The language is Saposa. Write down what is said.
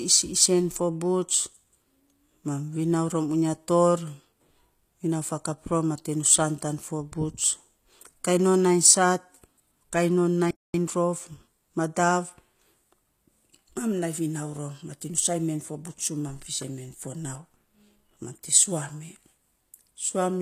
isen isen fo buts, mam vinau rom unya tor, vinau fakap rom mam te nusaan tan fo buts, kai non ainysat, kai non nainy rof, madav mam nai vinau rom mam te nusaan men fo buts tsumam fisen men fo nau, mam te sua me, sus mi